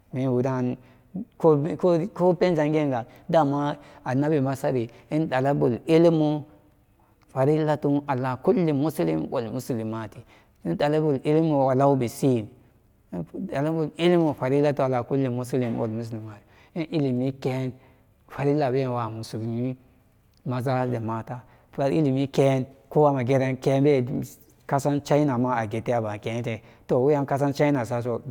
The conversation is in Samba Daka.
Mewodan kore kepen zangega dama annabima sari yen dalabul ilimu firillatun alakalli muslimin wa muslimu firillatun ala kulli muslimun wamuslima in ilimi ken ko amma jeren kebe kasan chaina agete a ba kete toh weyan kasan chaina saso